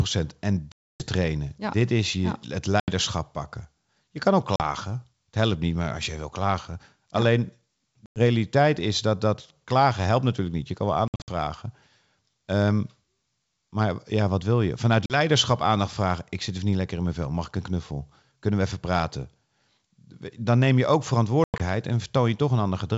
en trainen. Dit is je, het leiderschap pakken. Je kan ook klagen. Het helpt niet, maar als je wil klagen. Alleen de realiteit is dat dat klagen helpt natuurlijk niet. Je kan wel aandacht vragen. Ehm, maar ja, wat wil je? Vanuit leiderschap aandacht vragen. Ik zit even niet lekker in mijn vel. Mag ik een knuffel? Kunnen we even praten? dan neem je ook verantwoordelijkheid en vertoon je toch een ander